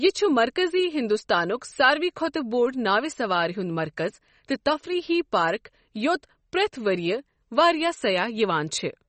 یہِ چُھ مرکٔزی ہنٛدوستانُک سارِوٕے کھۄتہٕ بوٚڑ ناوِ سَوارِ ہُنٛد مرکز تہٕ تفریٖحی پارک یو٘ت پرٛیٚتھ ؤرۍیہِ واریاہ سیاح یِوان چھِ ۔